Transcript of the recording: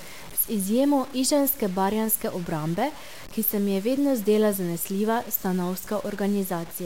Z izjemo Ižanske barjanske obrambe, ki se mi je vedno zdela zanesljiva stanovska organizacija.